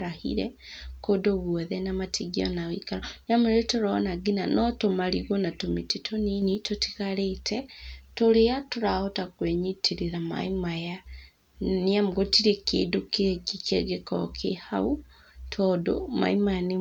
maarahire kũndũ gũothe na matingĩona wũikaro. Nĩ amu nĩ tũrona nginya no tũmarigũ na tũmĩtĩ tũnini tũtigarĩte tũrĩa tũrahota kwĩnyitĩrĩra maaĩ maya. Nĩ amu gũtirĩ kĩndũ kĩngĩ kĩngĩkorwo kĩ hau tondũ maaĩ maya nĩ